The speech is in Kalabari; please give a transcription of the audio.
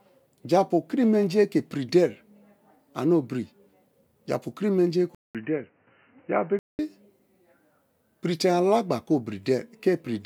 japu kiri menjiye ke pri̱ dẽ ane obiri japu ki̱ri̱ menji̱eje ke pi̱ri̱ dẽi japu piki pre dẽi alagba ke piri